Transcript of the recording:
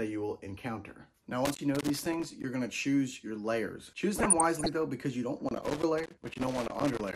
you will encounter. Now, once you know these things, you're gonna choose your layers. Choose them wisely though, because you don't wanna overlayer, but you don't wanna underlayer